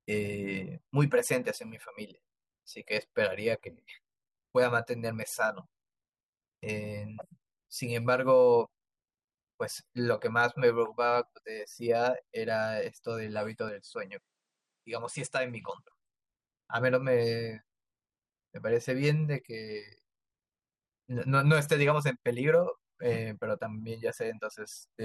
eh, muy presentes en mi familia. Así que esperaría que pueda mantenerme sano. Eh, sin embargo, pues lo que más me preocupaba, como te decía, era esto del hábito del sueño. Digamos, sí está en mi contra. A menos me, me parece bien de que no, no no esté, digamos, en peligro, eh, pero también ya sé entonces